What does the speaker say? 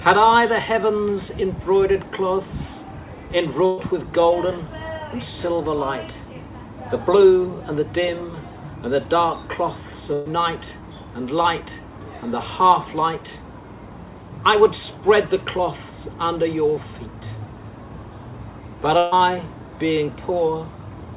Had I the heavens embroidered cloths, enwrought with golden and silver light, the blue and the dim and the dark cloths of night and light and the half light, I would spread the cloths under your feet. But I, being poor,